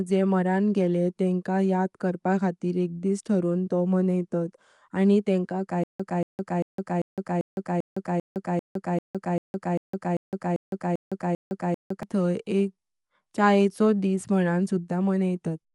जे मरण गेलें तेंका याद करपाक खातीर एक दिस ठारो तो मानातात। आणि तेंका काय ठायी एक चायें चो दिस मानां सुधा मानतात।